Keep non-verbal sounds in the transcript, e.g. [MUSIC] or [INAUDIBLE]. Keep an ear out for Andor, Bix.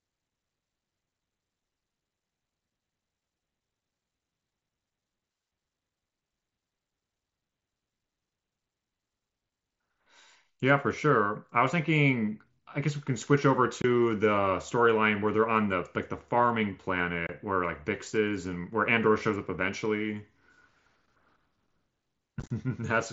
Yeah, for sure. I was thinking, I guess we can switch over to the storyline where they're on the like the farming planet where like Bix is and where Andor shows up eventually. [LAUGHS] That's